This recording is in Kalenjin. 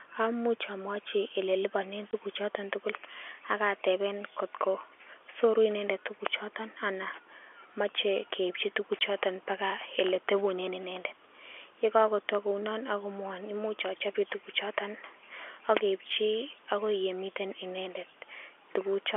amuch omwochi ileliponen tuguchoton tugul ak atepen kotko soru inendet tuguchoton ana moche keipchi paka oletepunen inendet. Yekokotwo kounon ii ak komwowon imuch ochopchi tuguchoton ak keipchi agoi yemiten inendet tuguchoton